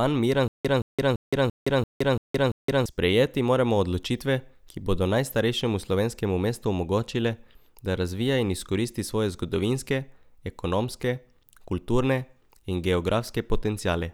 Miran "Sprejeti moramo odločitve, ki bodo najstarejšemu slovenskem mestu omogočile, da razvija in izkoristi svoje zgodovinske, ekonomske, kulturne in geografske potenciale.